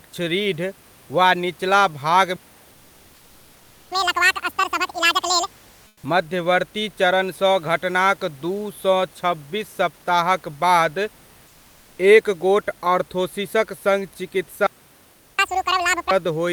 वक्ष रीढ़ वा निचला भागमे लकवाक स्तर सभक इलाजक लेल मध्यवर्ती चरणसँ घटनाक दू सँ छब्बीस सप्ताहक बाद एक गोट ऑर्थोसिसक सङ्ग चिकित्सा सुरुह करब लाभप्रद